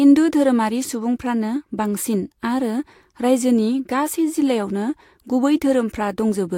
हिन्दू धोरोमारि सुबुंफ्रानो बांसिन आरो रायजोनि गासै जिल्लायावनो गुबै धोरोमफ्रा दंजोबो।